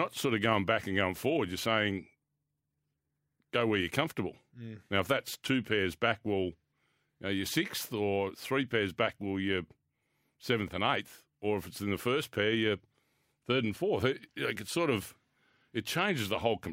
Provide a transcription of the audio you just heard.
not sort of going back and going forward. You're saying go where you're comfortable. Mm. Now, if that's two pairs back, well, you know, you're sixth, or three pairs back, well, you're seventh and eighth, or if it's in the first pair, you're third and fourth. It, like it sort of it changes the whole